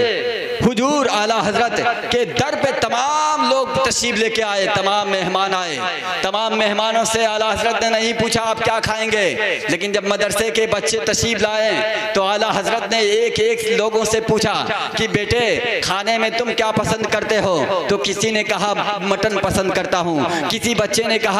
हजूर आला हजरत के दर पे तमाम लोग तशीब लेके आए तमाम मेहमान आए तमाम मेहमानों से आला हजरत ने नहीं पूछा आप क्या खाएंगे लेकिन जब मदरसे के बच्चे तशीब लाए तो आला हजरत ने एक एक लोगों से पूछा कि बेटे खाने में तुम क्या पसंद करते हो तो किसी ने कहा मटन पसंद करता हूँ किसी बच्चे ने कहा